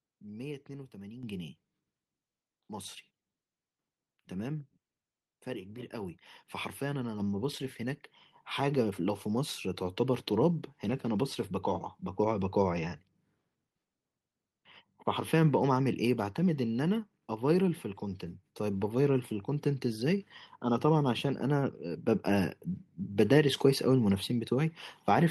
182 جنيه مصري تمام فرق كبير قوي فحرفيا انا لما بصرف هناك حاجه لو في مصر تعتبر تراب هناك انا بصرف بقاعه بقاعه بقاعه يعني فحرفيا بقوم اعمل ايه بعتمد ان انا افايرل في الكونتنت طيب بفايرل في الكونتنت ازاي انا طبعا عشان انا ببقى بدارس كويس قوي المنافسين بتوعي فعارف